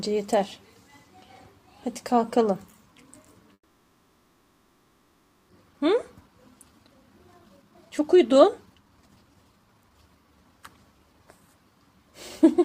yeter. Hadi kalkalım. Hı? Çok uyudun.